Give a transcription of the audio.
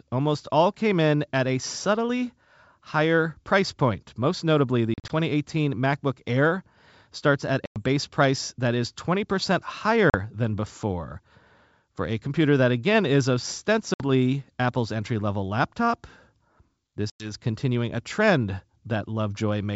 almost all came in at a subtly higher price point. Most notably, the 2018 MacBook Air starts at base price that is 20% higher than before for a computer that again is ostensibly Apple's entry level laptop. This continuing a trend that Lovejoy